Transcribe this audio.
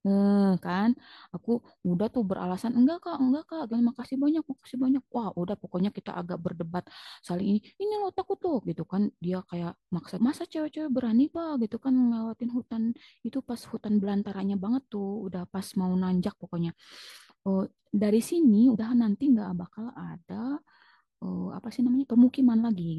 Eh, kan aku udah tuh beralasan enggak kak enggak kak kan makasih banyak makasih banyak wah udah pokoknya kita agak berdebat saling ini ini loh takut tuh gitu kan dia kayak maksa masa cewek-cewek berani pak gitu kan ngelewatin hutan itu pas hutan belantaranya banget tuh udah pas mau nanjak pokoknya oh dari sini udah nanti nggak bakal ada eh, apa sih namanya pemukiman lagi